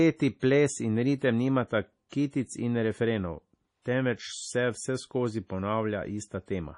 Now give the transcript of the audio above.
Kreti ples in ritem nimata kitic in refrenov, temveč se vseskozi ponavlja ista tema.